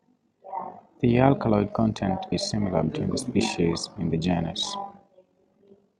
The alkaloid content is similar between the species in the genus.